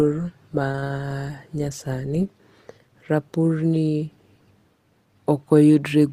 manyasani, rapurni okoyudre e